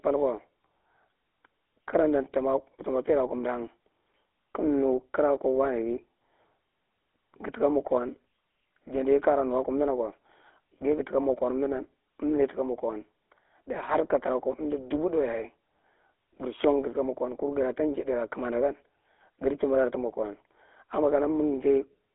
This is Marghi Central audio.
pal kwa, kara ndan ta mwa paida aka amda hang. Kig nu kara aka wanegd gataka mukan. Ja ye kayara nu aka amda tnda kura ja ye jatdka mukawan amdan ye taka mukawan, dayi har katarake amdo dubu ɗan yaye gir shang garta ka mukawan kuru gara ta njidai njidai kama nda gan jada chimbadar ta mukawa. Amma makena gan njai